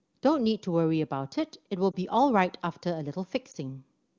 don't need to worry about it it will be alright after a little fixing